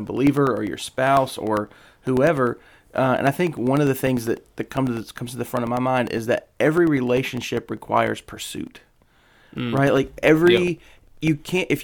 unbeliever or your spouse or whoever. Uh, and I think one of the things that that comes to the, comes to the front of my mind is that every relationship requires pursuit, mm. right? Like every yep. you can't if